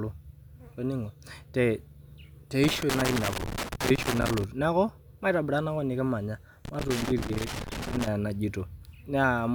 te ishoi nailiapu, te ishoi nalotu naaku maitobira naa eweji nikimanya, matuun dei ilkeek enaa enajoto, naa amu